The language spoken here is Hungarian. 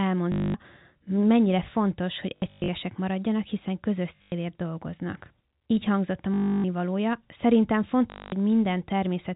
elmondta, mennyire fontos, hogy egységesek maradjanak, hiszen közös célért dolgoznak. Így hangzott a valója, szerintem fontos, hogy minden természetvédelmi